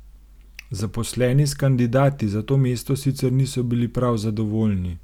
Zaposleni s kandidati za to mesto sicer niso bili prav zadovoljni.